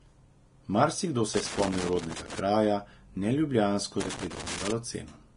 Marsikdo se je spomnil rodnega kraja, neljubljansko je pridobivalo ceno.